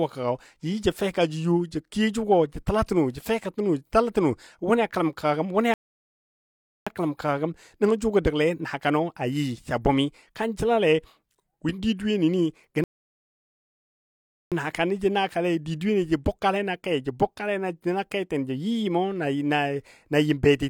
kəga jə yɨ jə fɛka ja kiyo jʊgo jə təla təgo feka təna jə tal təno wʊnɨ kələnka wuni kələm kəkagəm nəngɔ ju gə dəgle nakanɔ a yɨ sa bʊmmi kan jəlale kum di dweyeni ni nakani jə nakale di dweyeni jə bukka le na ke jə bukkale na ketin jə yɨ yɨmɔ na beti